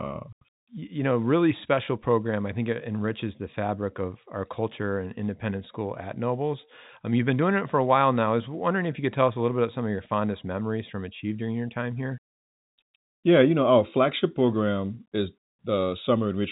Uh, you know, really special program. I think it enriches the fabric of our culture and independent school at Nobles. Um, you've been doing it for a while now. I was wondering if you could tell us a little bit of some of your fondest memories from Achieve during your time here. Yeah, you know, our flagship program is the summer enrichment